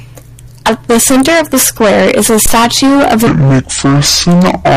At the center of the square is a statue of McPherson on